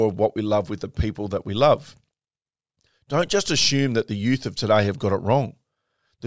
of what we love with the people that we love. Don't just assume that the youth of today have got it wrong. The